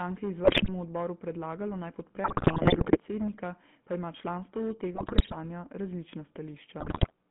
stranke izvršnemu odboru predlagalo, naj podpre aktualnega predsednika, pa ima članstvo do tega vprašanja različna stališča.